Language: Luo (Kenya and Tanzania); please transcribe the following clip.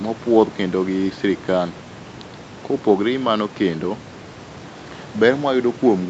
mopuodh kendo gi sirikal. Kopogore gi mano kendo, ber ma wayudo kuom